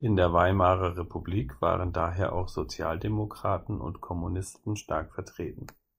In der Weimarer Republik waren daher auch Sozialdemokraten und Kommunisten stark vertreten.